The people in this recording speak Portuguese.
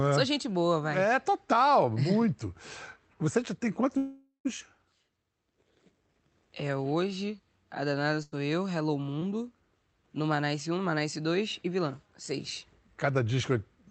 Sou gente boa, vai. É, total, muito. Você já tem quantos discos? É hoje, A Danada Sou Eu, Hello Mundo, No Manice 1, No 2 e Vilã. Seis. Cada disco é